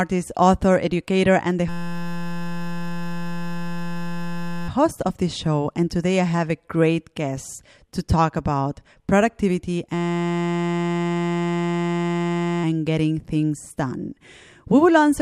artist, author, educator, and the host of this show. And today I have a great guest to talk about productivity and getting things done. We will answer